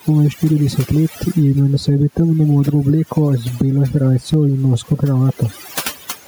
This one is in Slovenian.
komaj štirideset let, je imel na sebi temno modro obleko z belo srajco in ozko kravato.